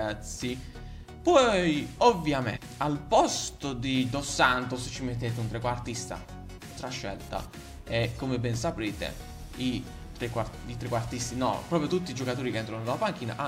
ragazzi. Poi ovviamente al posto di Dos Santos ci mettete un trequartista vostra scelta e come ben saprete i, trequart i trequartisti, no, proprio tutti i giocatori che entrano dalla panchina